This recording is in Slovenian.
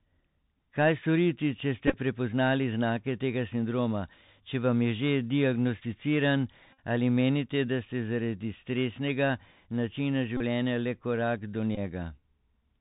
Kaj storiti, če ste prepoznali znake tega sindroma, če vam je že diagnosticiran ali menite, da ste zaradi stresnega načina življenja le korak do njega?